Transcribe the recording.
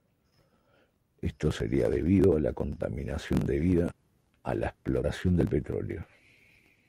Esto sería debido a la contaminación debida a la explotación del petróleo.